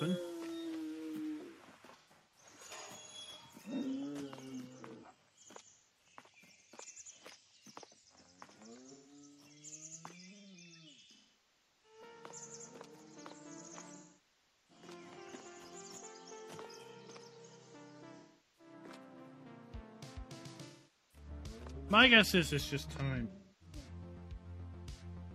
my guess is it's just time.